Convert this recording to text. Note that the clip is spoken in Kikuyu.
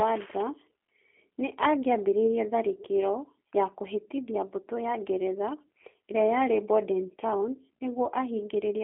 Cadwalder nĩ angĩambĩrĩirie tharĩkĩro ya kũhĩtithia mbũtũ ya Ngeretha ĩrĩa yarĩ Bordentown, nĩguo ahingĩrĩrie